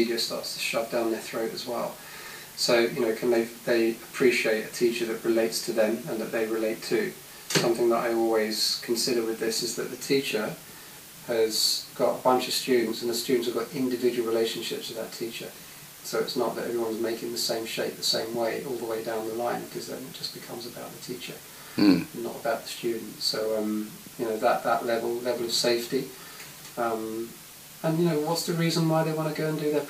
media starts to shove down their throat as well. So, you know, can they, they appreciate a teacher that relates to them and that they relate to? something that I always consider with this is that the teacher has got a bunch of students and the students have got individual relationships with that teacher. So it's not that everyone's making the same shape the same way all the way down the line because then it just becomes about the teacher mm. and not about the student. So um, you know that that level level of safety. Um, and you know what's the reason why they want to go and do their